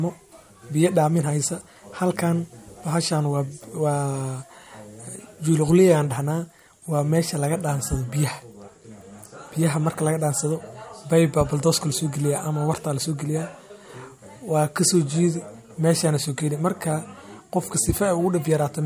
waa meesha biyaha laga dansado in la isticmaalo waxeey kobcisa dalaga ilaa laba